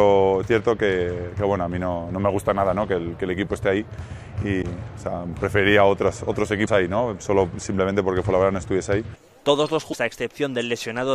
pero cierto que, bueno, a mí no, me gusta nada que, el, equipo esté ahí y preferiría otros, otros equipos ahí, ¿no? solo simplemente porque Fulabra no estuviese ahí. Todos los a excepción del lesionado